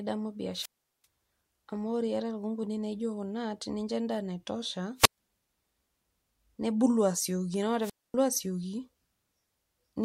in`damu biashara amu ore iata lukunguni naijo kuna naa tenincho endaa naitosha nebulu asioki. naa ore ebulu asioki